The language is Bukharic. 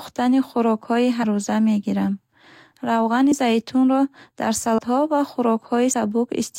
пухтани хӯрокҳои ҳаррӯза мегирам. Равғани зайтунро дар салатҳо ва хӯрокҳои сабук